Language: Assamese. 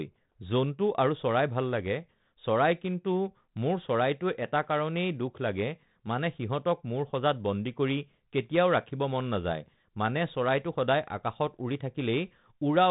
জন্তু আৰু চৰাই ভাল লাগে, চৰাই কিন্তু মোৰ চৰাইতো এটা কাৰণেই দুখ লাগে মানে সিহঁতক মোৰ সঁজাত বন্দী কৰি কেতিয়াও ৰাখিব মন নাযায় মানে চৰাইটো সদায় আকাশত উৰি থাকিলেই উৰা